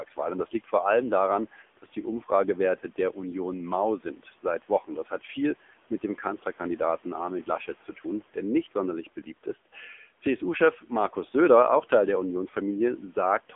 Und das liegt vor allem daran, dass die Umfragewerte der Union mau sind seit Wochen. Das hat viel mit dem Kanzlerkandidaten Armin Laschet zu tun, der nicht sonderlich beliebt ist. CSU-Chef Markus Söder, auch Teil der Unionsfamilie, sagt